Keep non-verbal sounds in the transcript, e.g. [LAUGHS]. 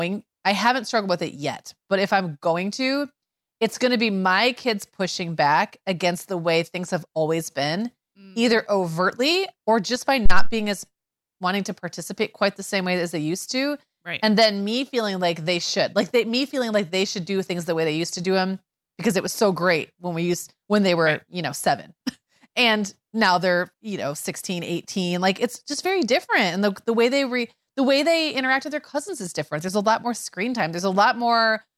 going i haven't struggled with it yet but if i'm going to it's going to be my kids pushing back against the way things have always been, mm. either overtly or just by not being as wanting to participate quite the same way as they used to. Right. And then me feeling like they should, like they, me feeling like they should do things the way they used to do them because it was so great when we used, when they were, right. you know, seven. [LAUGHS] and now they're, you know, 16, 18. Like it's just very different. And the, the way they re, the way they interact with their cousins is different. There's a lot more screen time. There's a lot more